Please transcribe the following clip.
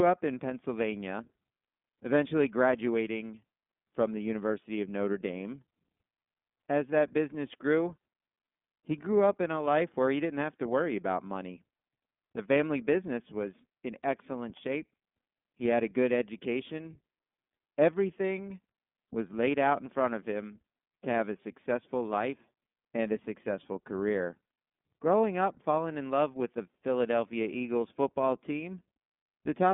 up in Pennsylvania, eventually graduating from the University of Notre Dame. As that business grew, he grew up in a life where he didn't have to worry about money. The family business was in excellent shape. He had a good education. Everything was laid out in front of him to have a successful life and a successful career. Growing up, falling in love with the Philadelphia Eagles football team, the topic